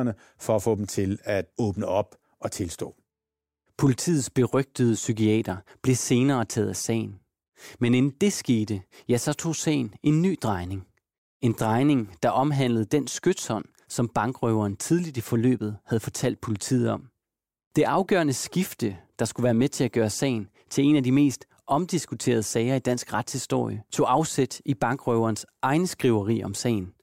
for at få dem til at åbne op og tilstå. Politiets berygtede psykiater blev senere taget af sagen. Men inden det skete, ja, så tog sagen en ny drejning. En drejning, der omhandlede den skytshånd, som bankrøveren tidligt i forløbet havde fortalt politiet om. Det afgørende skifte, der skulle være med til at gøre sagen til en af de mest omdiskuterede sager i dansk retshistorie tog afsæt i bankrøverens egen skriveri om sagen,